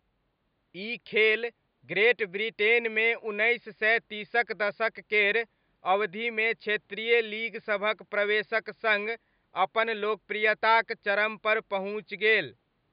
ई खेल ग्रेट ब्रिटेनमे उन्नैस सय तीसक दशक केर अवधिमे क्षेत्रीय लीग सभक प्रवेशक सङ्ग अपन लोकप्रियताक चरमपर पहुँचि गेल।